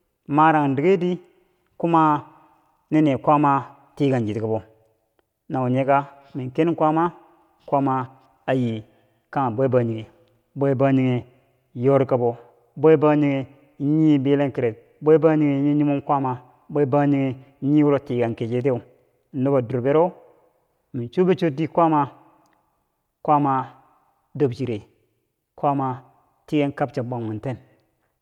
marang dikerti kuma kwaama tikanghe chiti kabou nawo nyeka a kwaama yi kanghe bwebangjinghe bwebangjinghe nii billingkere bwebangjinghe nii nyimom kwaama bwebangjinghe nii tikanghe kecherti nubo durbiro ma chobi chwo dir kwaama kwaama dor chire kwaama tiken kabi nachi bwa mwenten